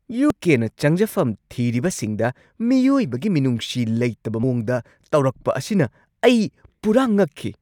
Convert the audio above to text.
U. K. ꯅ ꯆꯪꯖꯐꯝ ꯊꯤꯔꯤꯕꯁꯤꯡꯗ ꯃꯤꯑꯣꯏꯕꯒꯤ ꯃꯤꯅꯨꯡꯁꯤ ꯂꯩꯇꯕ ꯃꯑꯣꯡꯗ ꯇꯧꯔꯛꯄ ꯑꯁꯤꯅ ꯑꯩ ꯄꯨꯔꯥ ꯉꯛꯈꯤ ꯫